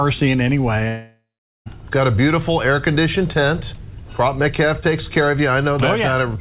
mercy in any way. Got a beautiful air-conditioned tent. Crop Metcalf takes care of you. I know oh, that oh, yeah. out of